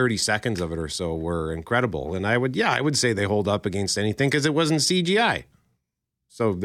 seconds of it or so were incredible. And I would, yeah, I would say they hold up against anything because it wasn't CGI. So